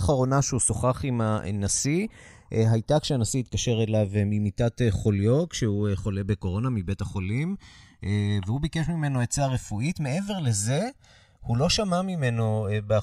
האחרונה שהוא שוחח עם הנשיא הייתה כשהנשיא התקשר אליו ממיטת חוליו, כשהוא חולה בקורונה מבית החולים, והוא ביקש ממנו עצה רפואית. מעבר לזה, הוא לא שמע ממנו אה,